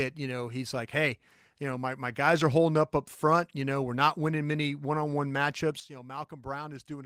that, you know, he's like, hey, you know, my, my guys are holding up up front. You know, we're not winning many one on one matchups. You know, Malcom Brown is doing